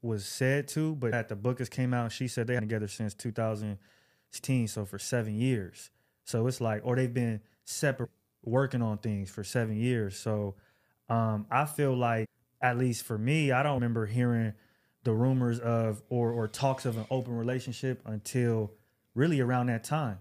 was said to. But that the book has came out, she said they together since 2016, so for seven years. So it's like, or they've been separated, working on things for seven years. So um, I feel like, at least for me, I don't remember hearing the rumors of or or talks of an open relationship until really around that time.